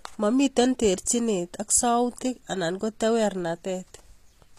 Momitei terchinet ak sautik anan ko tewernatet